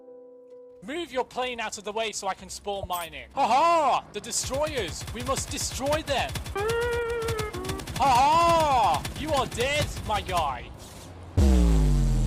Move your plane out of the way so I can spawn mine in. Ha ha! The destroyers! We must destroy them! Ha ha! You are dead, my guy!